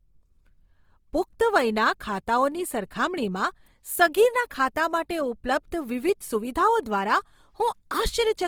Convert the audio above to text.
પુખ્ત વયના ખાતાઓની સરખામણીમાં સગીરના ખાતા માટે ઉપલબ્ધ વિવિધ સુવિધાઓ દ્વારા હું આશ્ચર્યચકિત